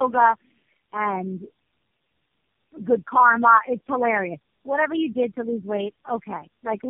yoga and good karma. It's hilarious. Whatever you did to lose weight, okay. Like